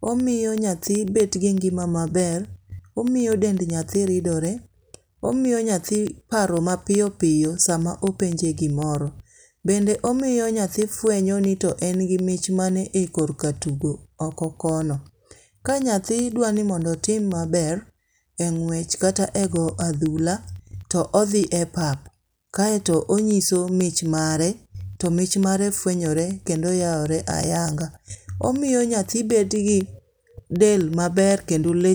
omiyo nyathi bet gi ng'ima maber , omiyo dend nyathi ridore, omiyo nyathi paro mapiyo piyo sama openje gimoro, bende omiyo nyathi fwenyoni to bende en gi mich mane e kor ka tugo oko kono, ka nyathi dwaro ni mondo otim maber e ng'wech kata e go adhula to odhi e pap kaeto onyiso mich mare, to mich mare fwenyore kendo yawore ayanga, omiyo nyathi bet gi del maber kendi